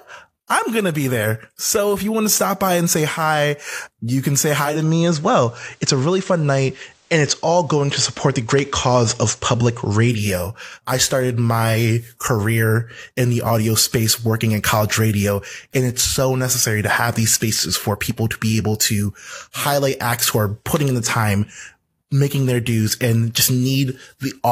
I'm going to be there. So if you want to stop by and say hi, you can say hi to me as well. It's a really fun night and it's all going to support the great cause of public radio. I started my career in the audio space working in college radio, and it's so necessary to have these spaces for people to be able to highlight acts who are putting in the time, making their dues and just need the